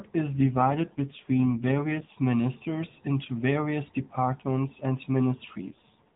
is divided between various ministers into various departments and ministries.